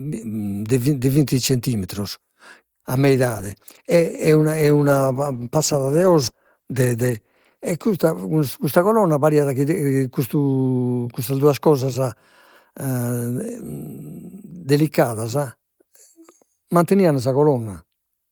de de vinti centrimetros a meidade una passada de os de de e custa custa colonna pariat chi de custu custas duas cosas delicadas, mantenian sa colonna